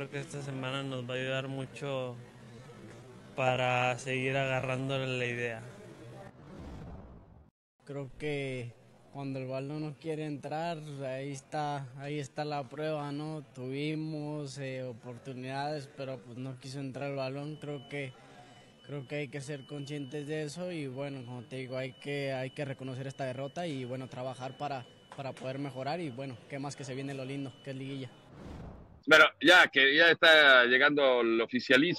que esta semana nos va a ayudar mucho para seguir agarrándole la idea. Creo que cuando el balón no quiere entrar, ahí está, ahí está la prueba, ¿no? Tuvimos eh, oportunidades, pero pues no quiso entrar el balón. Creo que creo que hay que ser conscientes de eso y bueno, como te digo, hay que, hay que reconocer esta derrota y bueno, trabajar para, para poder mejorar y bueno, qué más que se viene lo lindo, que es liguilla. Bueno, ya que ya está llegando el oficialismo,